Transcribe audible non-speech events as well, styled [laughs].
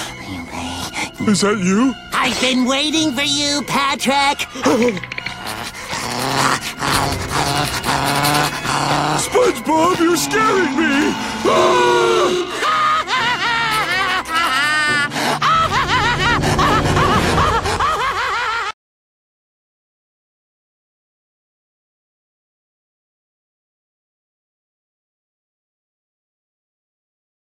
Uh, Is that you? I've been waiting for you, Patrick! [gasps] [laughs] SpongeBob, you're scaring me!